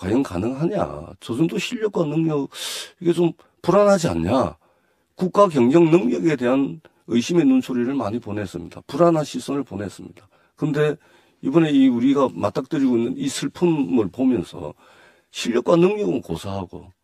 과연 가능하냐? 저 정도 실력과 능력 이게 좀 불안하지 않냐? 국가 경영 능력에 대한 의심의 눈초리를 많이 보냈습니다. 불안한 시선을 보냈습니다. 근데 이번에 이 우리가 맞닥뜨리고 있는 이 슬픔을 보면서 실력과 능력은 고사하고